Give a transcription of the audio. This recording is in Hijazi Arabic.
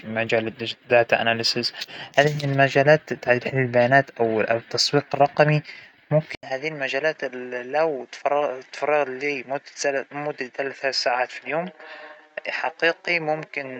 وما تأثر على ظهر الإنسان هكذا تحتوينى، لكن الأرض مرة صعبة، وال- وال- الكرسى بي- بيجبرك، إنك تفرد ضهرك وهكذا، بعتقد إن الأرائك الكنبايات مصنوعة خصيصاً للجلوس